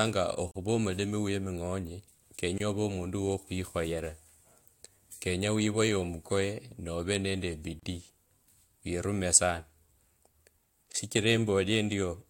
okhura omulimi wemingonye kenye ave omundu wo okhwikhoyera kenya wiroye omukoye ne ove nende bidii wirume sana. Sichila embole endio.